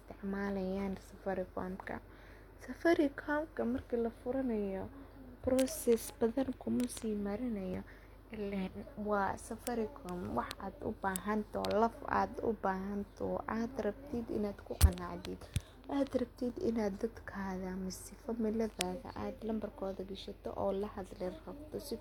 isticmaalayan safarikomka, safarikomka marki lafuranayo process badan kumasii marinayo ileen waa safaricom wax ad ubahantoho laf ad ubahantoho ad rabtid inad kuqanacdid ad rabtid inad dadkada mise familidada od lambarkoda gashatid lahadashid si